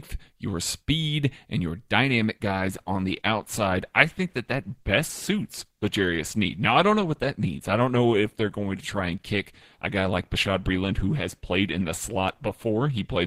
your speed, and your dynamic guys on the outside. I think that that best suits L'Jarius Sneed. Now, I don't know what that means. I don't know if they're going to try and kick a guy like Bashaud Breeland, who has played in the slot before. He played